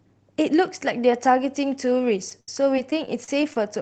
it looks like they're targeting tourists so we think it's safer to